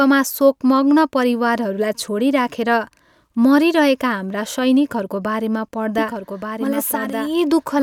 शोकमग्न परिवारहरूलाई छोडिराखेर मरिरहेका हाम्रा सैनिकहरूको बारेमा पढ्दा मलाई साह्रै दुःख